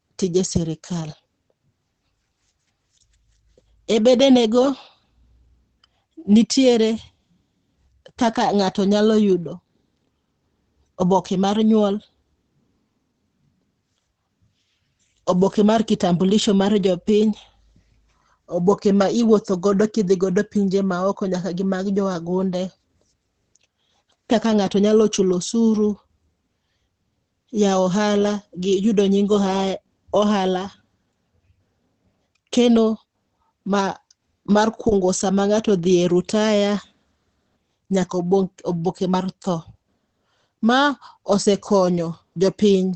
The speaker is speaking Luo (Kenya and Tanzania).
tije sirikal. E bedene go, nitiere kaka ng'ato nyalo yudo oboke mar nyuol, oboke mar kitambulisho mar jopiny. Oboke ma iwuotho godo kidho godo e pinje maoko nyaka gi mag jo wagunde, kaka ng'ato nyalo chulo osuru. Yawo ohala gi yudo nying ohala, keno ma mar kungo sama ng'ato odhiye rutaya, nyako oboke mar tho. Ma osekonyo jopiny